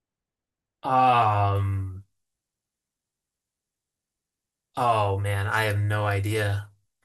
Um. Oh man, I have no idea.